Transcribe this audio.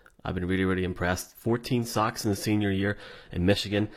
I've been really, really impressed. 14 sacks in his senior year in Michigan.